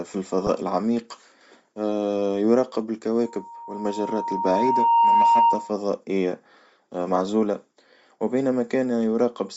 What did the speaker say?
الفضاء العميق، يراقب الكواكب والمجرات البعيدة من محطة فظائية معزولة وبينما كان يراقب